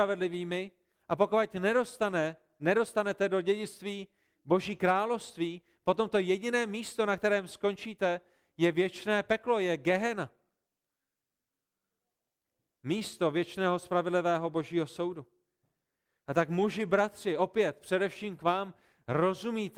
nespravedlivými a pokud nedostane, nedostanete do dědictví Boží království, potom to jediné místo, na kterém skončíte, je věčné peklo, je Gehena. Místo věčného spravedlivého Božího soudu. A tak muži, bratři, opět především k vám Rozumíte,